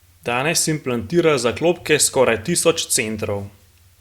Danes implantira zaklopke skoraj tisoč centrov.